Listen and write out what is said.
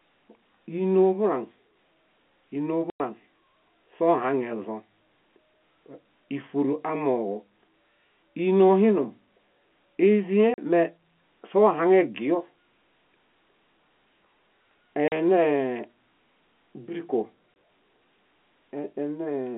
Ínooḃulaŋ, ínooḃulaŋ sohaŋezõ, íṗuru amooġo. Ínoohinum, izĩe mesohaŋegio. Eenee bríko, eenee